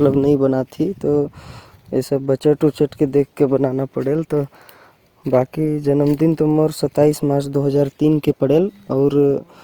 मार्च के आथे। ओ दिन मैं थोड़ा घूम लेथु अपन संगता मन से मिल लेथु अउ। मोर बजट के हिसाब से जितना हो